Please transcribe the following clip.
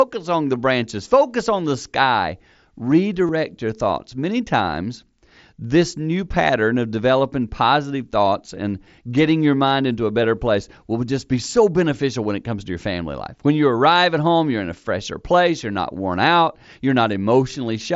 focus on the branches, focus on the sky. Redirect your thoughts. Many times, this new pattern of developing positive thoughts and getting your mind into a better place will just be so beneficial when it comes to your family life. When you arrive at home, you're in a fresher place, you're not worn out, you're not emotionally